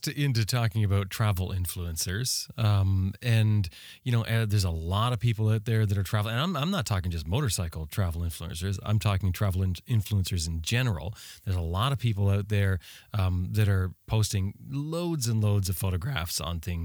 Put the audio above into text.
to, into talking about travel influencers. Um, and, you know, uh, there's a lot of people out there that are traveling. And I'm, I'm not talking just motorcycle travel influencers, I'm talking travel in, influencers in general. There's a lot of people out there um, that are posting loads and loads of photographs on things